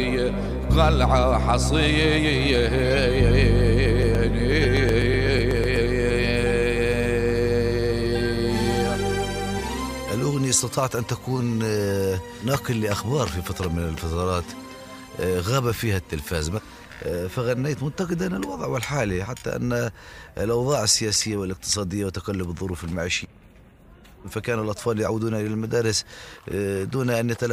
قلعة حصية الأغنية استطاعت أن تكون آه، ناقل لأخبار في فترة من الفترات آه، غاب فيها التلفاز فغنيت منتقدا الوضع والحالي حتى أن الأوضاع السياسية والاقتصادية وتقلب الظروف المعيشية فكان الأطفال يعودون إلى المدارس آه، دون أن